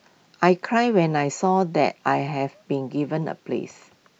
I cried when I saw that I had been given A place